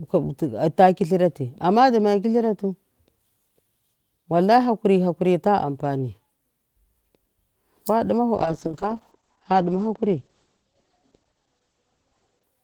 ta khirati amma duma kilira tu wallahi hakuri hakuri ta amfani kwa dumafu a simka fa duma hakuri.